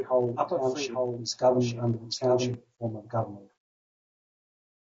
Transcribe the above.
Upper Freehold Township is governed under the Township form of government.